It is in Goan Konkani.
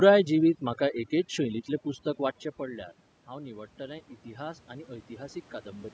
पुराय जिवीत म्हाका एकेच शैलींतलें पुस्तक वाच्चें पडल्यार, हांव निवडटलें इतिहास आनी ऐतिहासीक कादंबरी.